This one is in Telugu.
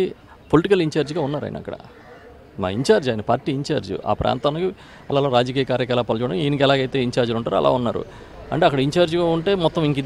పొలిటికల్ ఇన్ఛార్జిగా ఉన్నారు ఆయన అక్కడ మా ఇన్ఛార్జ్ ఆయన పార్టీ ఇన్ఛార్జ్ ఆ ప్రాంతానికి జిల్లాలో రాజకీయ కార్యకలాపాలు చూడడం ఈయనకి ఎలాగైతే ఇన్ఛార్జీలు ఉంటారో అలా ఉన్నారు అంటే అక్కడ ఇన్ఛార్జ్గా ఉంటే మొత్తం ఇంక